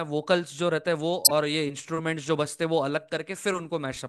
vocals जो रहते हैं वो और ये इंस्ट्रूमेंट्स जो बजते हैं वो अलग करके फिर उनको मैशअप